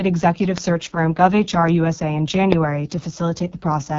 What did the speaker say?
executive search firm GovHR USA in January to facilitate the process,